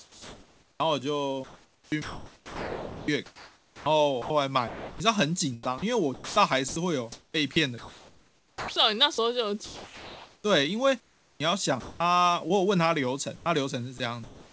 记得。然后我就去买了那个月卡，然后我后来买了，你知道很紧张，因为我知道还是会有被骗的可能。哦，是哦，你那时候就有警觉哦。对，因为你要想他，我有问他流程，他流程是这样子：